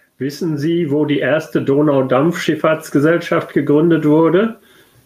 Wissen sie wo die erste Donaudampfschiffahrtsgesellschaft gegründet wurde?